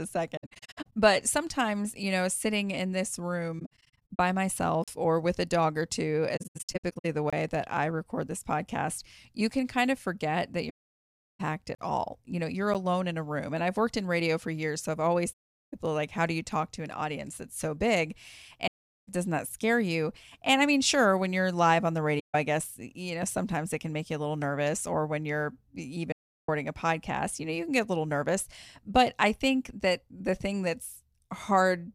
a second. But sometimes, you know, sitting in this room, by myself or with a dog or two, as is typically the way that I record this podcast, you can kind of forget that you're impact at all. You know, you're alone in a room. And I've worked in radio for years, so I've always people are like, how do you talk to an audience that's so big? And doesn't that scare you? And I mean, sure, when you're live on the radio, I guess, you know, sometimes it can make you a little nervous, or when you're even recording a podcast, you know, you can get a little nervous. But I think that the thing that's hard